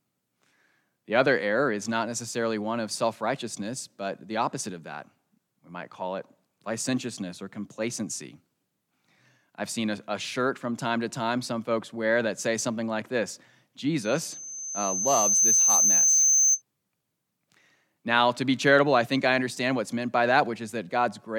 The other error is not necessarily one of self righteousness, but the opposite of that. We might call it licentiousness or complacency. I've seen a, a shirt from time to time some folks wear that say something like this Jesus uh, loves this hot mess. Now, to be charitable, I think I understand what's meant by that, which is that God's grace